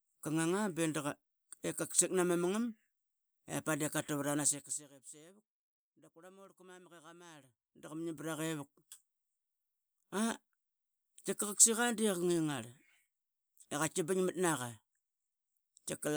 Qa nganga be da qa. qaksik nama mungum ip padi qatu vranas i qaksik ip sevuk da orlka mak i qa marl da qa mngim vraqa i vuk, ah qaitkika de qa ngingarl. I qa tki bingmat na qa, qaitkika